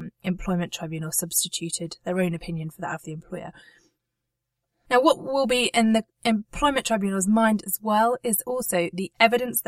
Employment Tribunal substituted their own opinion for that of the employer. Now, what will be in the Employment Tribunal's mind as well is also the evidence that